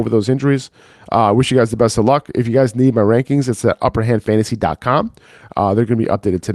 over those injuries. I uh, wish you guys the best of luck. If you guys need my rankings, it's at upperhandfantasy.com. Uh, they're going to be updated today